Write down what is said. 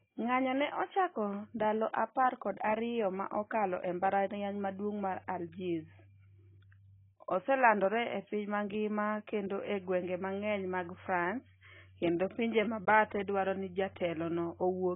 Ng'anyo ne ochako ndalo aper kod ariyo ma okalo e mbalariany maduong' mar Algiers, oselandore e piny mangima, kendo e gwenge mang'eny mag France kendo pinje mabadhe dwaro ni jatelo no owuog